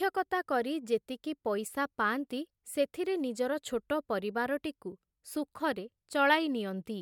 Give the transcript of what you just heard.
ଶିକ୍ଷକତା କରି ଯେତିକି ପଇସା ପାଆନ୍ତି, ସେଥିରେ ନିଜର ଛୋଟ ପରିବାରଟିକୁ, ସୁଖରେ ଚଳାଇ ନିଅନ୍ତି ।